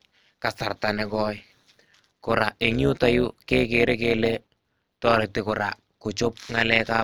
kasarta negoi, koraa en yuto yu kekere kele toreti koraa kochop ngalekab